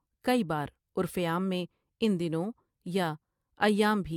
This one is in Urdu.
کئی بار عرف عام میں ان دنوں یا ایام بھی